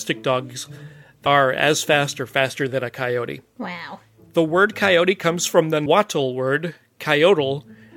dogs are as fast or faster than a coyote. Wow. The word coyote comes from the Nahuatl word coyotl,